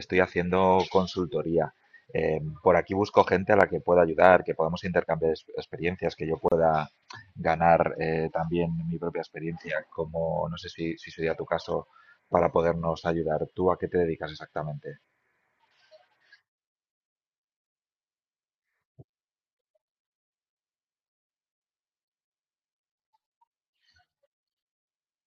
estoy haciendo consultoría. Em, por aquí busco gente a la que pueda ayudar, que podamos intercambiar ex- experiencias, que yo pueda ganar eh, también mi propia experiencia, como no sé si, si sería tu caso, para podernos ayudar. ¿Tú a qué te dedicas exactamente?